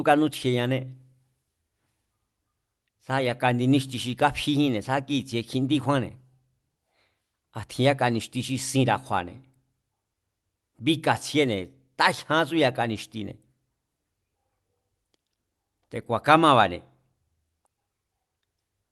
kanútsjieñané, sá yaka indi níxti xi kafíjínne̱, sa kíi̱tsie kjindín kjúánne̱, a̱ tjin yaka ni̱xti xi sinra̱ kju̱a̱ne̱, bíkatsjíéne̱, takjian tsú yaka ni̱xtine̱, te̱ku̱a̱ kamaba̱ne̱.